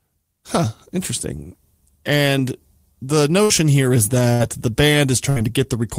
Huh, interesting. And the notion here is that the band is trying to get the